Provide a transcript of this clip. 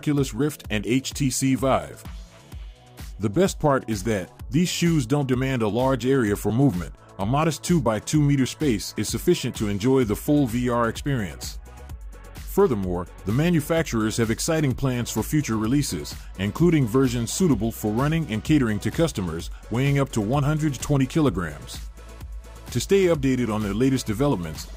Oculus Rift and HTC Vive. The best part is that these shoes don't demand a large area for movement. A modest 2 by 2 meter space is sufficient to enjoy the full VR experience. Furthermore, the manufacturers have exciting plans for future releases, including versions suitable for running and catering to customers weighing up to 120 kilograms. To stay updated on their latest developments,